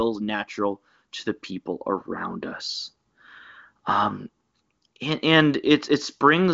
natural to the people around us. Um, and, and it, it springs